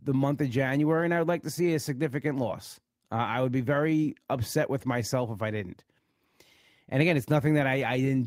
the month of January, and I would like to see a significant loss. Uh, I would be very upset with myself if I didn't. And again, it's nothing that I, I didn't